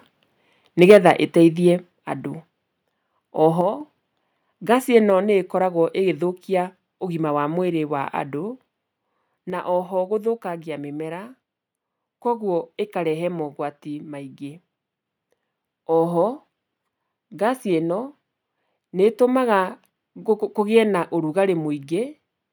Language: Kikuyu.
nĩgetha ĩteithie andũ. O ho, ngaci ĩno nĩ ĩkoragwo ĩgĩthũkia ũgima wa mwĩrĩ wa andũ, na o ho gũthũkangia mĩmera, koguo ĩkarehe mogwati maingĩ. O ho, ngaci ĩno, nĩ ĩtũmaga kũgĩe na ũrugarĩ mũingĩ,